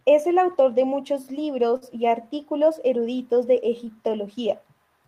Es el autor de muchos libros y artículos eruditos de egiptología.